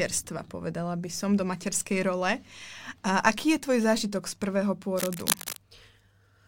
materstva, povedala by som, do materské role. A aký je tvoj zážitok z prvého pôrodu?